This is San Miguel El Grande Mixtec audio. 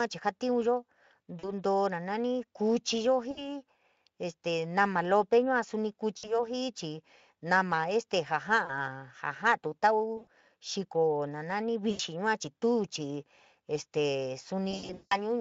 chii jatiunyo ntundoo na nani kuuchillo jii este nama lope yua suni kuchillo jii chii nama este ja ja’a jaatu tau xiko na nani vixi yua chii tuu chii este suni dañuu